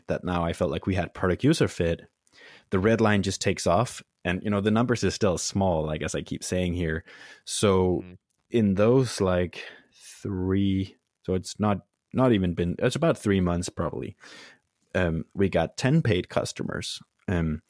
that now I felt like we had product user fit, the red line just takes off. And, you know, the numbers is still small, I guess I keep saying here. So mm-hmm. in those, like, three, so it's not not even been. It's about three months probably. Um, we got ten paid customers, um,